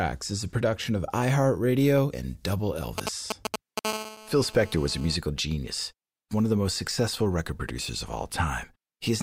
Tracks is a production of iHeartRadio and Double Elvis. Phil Spector was a musical genius, one of the most successful record producers of all time. He is